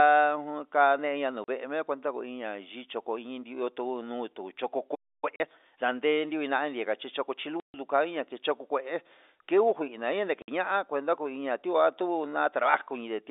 cha'a nu kaneya nuyeme kuenta ko iya yicho toko indio tu no'o tuchoko kué ndade nduvina'a ndikachelo tuidu, lukaiña choko kué ke ujun kaña ndikiña kuenta kuiña ti'a, tu na'a trabajo yii